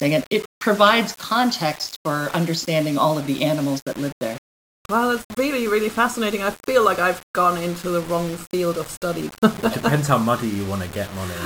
and it provides context for understanding all of the animals that live there. Wow, that's really, really fascinating. I feel like I've gone into the wrong field of study. it depends how muddy you want to get, Molly.